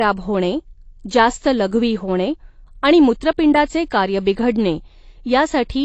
खराब होणे, जास्त लघवी होणे आणि मूत्रपिंडाचे कार्य बिघडणे यासाठी